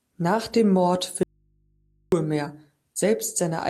Nach dem Mord findet Ruhe mehr, selbst seine